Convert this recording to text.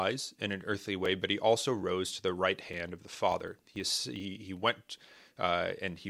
rise in an earthly way, but he also rose to the right hand of the Father. He, he, he went. Uh, and he